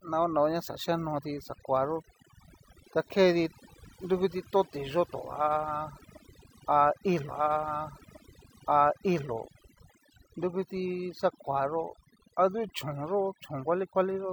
na onao ña xa yianoti xakuayó ta keti nrukuti tó tiyotó ha. ha ilo nrukuti xakuayó, adu chón yo chón kuali kuali yó